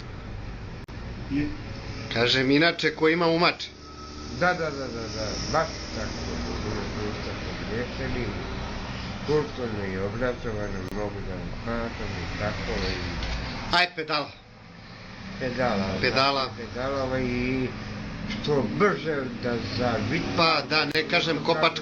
I... Kažem, inače, ko ima umače? Da, da, da, da, da, baš tako. Gdje se vidim? kulturno i obrazovano mogu da vam kažem i tako i... Aj pedala. Pedala. Da, pedala. Pedala i što brže da zavitim. Pa da, ne kažem kopačka.